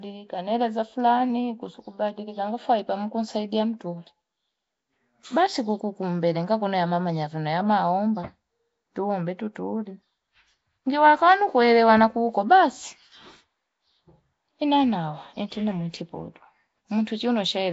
kubadilika, neleze fulani kuhusu kubadilika. kuisaidia mtungi basi kukumbele ngakumanya namavuna namaomba tuombe tu tulii, ngiwakwnu kuelewana kuko basi nena nao ikinuti poto mtu chiuno chelewa